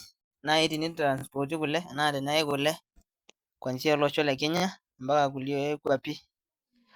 nai tenitransporti kule enaa teneyai kule kuanzia ele osho le Kenya mpaka kulie kuapin